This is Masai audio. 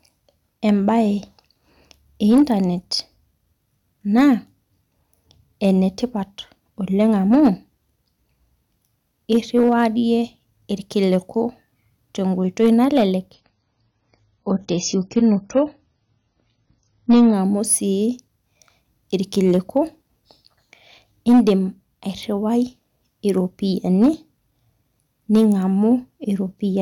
embae e internet na enetipat oleng amu eriwarie irkiluku tenkoitoi tesiokinoto ningamu si irkiluku indim airjwai. Iropiyiani ningamu iropiyiani